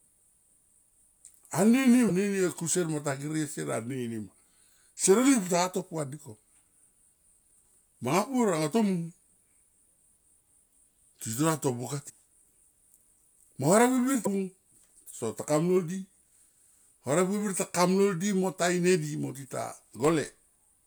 Anini anini kusier mo ta girie sier enini ma, sier eni pua tonga to pua di ko. Manga pur anga tomung tito ta to buka ti mo horek birbir lo di ar e bui bir ta kam lo di mota in e di mo di ta gole,